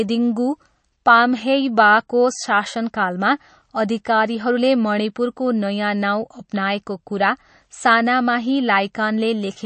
मेदिङ्गू पाम्हेइबाको शासनकालमा अधिकारीहरूले मणिपुरको नयाँ नाउँ अपनाएको कुरा सानामाही लाइकानले